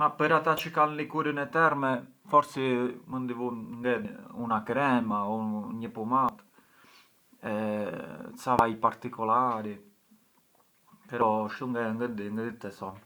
Ma për ata çë kan likurën e terme forsi mënd i vun ngë e una crema, një pumat, ca vaj particolari, però shtu ngë e di, ngë di të te thom.